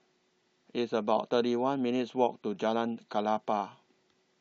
It's about thirty one minutes' Walk to Jalan Klapa